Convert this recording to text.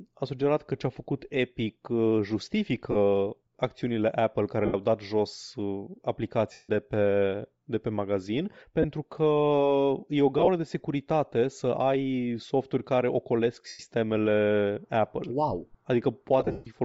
a sugerat că ce a făcut Epic justifică acțiunile Apple care le-au dat jos uh, aplicația de pe, de pe magazin, pentru că e o gaură de securitate să ai softuri care ocolesc sistemele Apple. Wow! Adică poate să fie